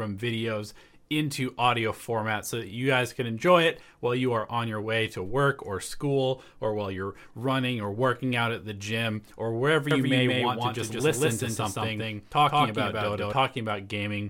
from videos into audio format so that you guys can enjoy it while you are on your way to work or school or while you're running or working out at the gym or wherever you may want to just listen to something talking about Dota, talking about gaming,